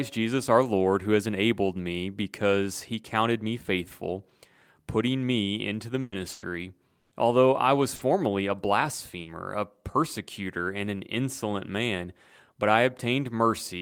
Jesus our Lord, who has enabled me, because he counted me faithful, putting me into the ministry, although I was formerly a blasphemer, a persecutor, and an insolent man. But I obtained mercy